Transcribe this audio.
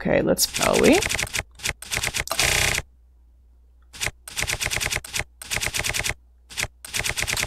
Okay, let's blow shall we?